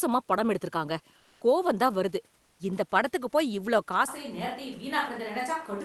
படம் எடுத்திருக்காங்க, கோவம் தான் வருது, இந்த படத்துக்கு போய் இவ்ளோ காசையும் நேரத்தையும் வீணாக்குனத நினைச்சா கடுப்பாகுது.